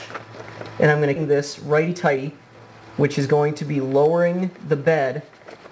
And I'm going turning this righty-tighty, which is going to be lowering the bed